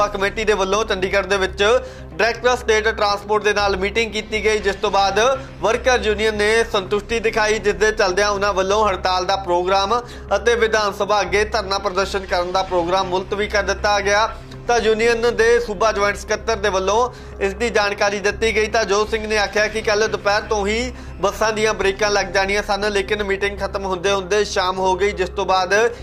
committee ਦੇ ਵੱਲੋਂ ਚੰਡੀਗੜ੍ਹ ਦੇ ਵਿੱਚ ਡਾਇਰੈਕਟਰ ਸਟੇਟ ਟਰਾਂਸਪੋਰਟ ਦੇ ਨਾਲ ਮੀਟਿੰਗ ਕੀਤੀ ਗਈ ਜਿਸ ਤੋਂ ਬਾਅਦ ਵਰਕਰ ਯੂਨੀਅਨ ਨੇ ਸੰਤੁਸ਼ਟੀ ਦਿਖਾਈ ਜਿਸ ਦੇ ਚੱਲਦਿਆਂ ਉਹਨਾਂ ਵੱਲੋਂ ਹੜਤਾਲ ਦਾ ਪ੍ਰੋਗਰਾਮ ਅਤੇ ਵਿਧਾਨ ਸਭਾ ਅੱਗੇ ਧਰਨਾ ਪ੍ਰਦਰਸ਼ਨ ਕਰਨ ਦਾ ਪ੍ਰੋਗਰਾਮ ਮੁਲਤਵੀ ਕਰ ਦਿੱਤਾ ਗਿਆ ਸੰਯੁਕਤਾ ਯੂਨੀਅਨ ਦੇ ਸੂਬਾ ਜੁਆਇੰਟ ਸਕੱਤਰ ਦੇ ਵੱਲੋਂ ਇਸ ਦੀ ਜਾਣਕਾਰੀ ਦਿੱਤੀ ਗਈ ਤਾਂ ਜੋਤ ਸਿੰਘ ਨੇ ਆਖਿਆ ਕਿ ਕੱਲ ਦੁਪਹਿਰ ਤੋਂ ਹੀ ਬੱਸਾਂ ਦੀਆਂ ਬ੍ਰੇਕਾਂ ਲੱਗ ਜਾਣੀਆਂ ਸਨ ਲੇਕਿਨ ਮੀਟਿੰਗ ਖਤਮ ਹੁੰਦੇ ਹੁੰਦੇ ਸ਼ਾਮ ਹੋ ਗਈ ਜਿਸ ਤੋਂ ਬਾਅਦ ਇਹ